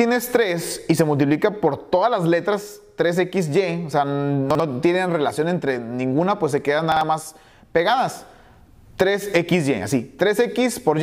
tienes 3 y se multiplica por todas las letras 3XY, o sea, no tienen relación entre ninguna, pues se quedan nada más pegadas. 3XY, así. 3X por